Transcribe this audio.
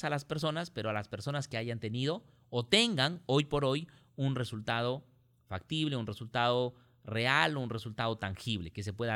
a las personas, pero a las personas que hayan tenido o tengan hoy por hoy un resultado factible, un resultado real o un resultado tangible, que se pueda